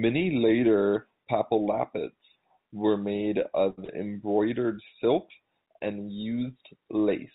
Many later papal lappets were made of embroidered silk and used lace.